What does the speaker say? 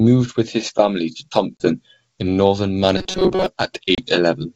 moved with his family to Thompson, in northern Manitoba, at age eleven.